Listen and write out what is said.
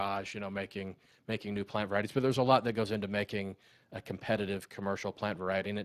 garage, you know, making making new plant varieties, but there's a lot that goes into making a competitive commercial plant variety, and it